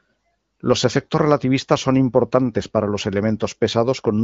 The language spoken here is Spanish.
Los efectos relativistas son importantes para los elementos pesados con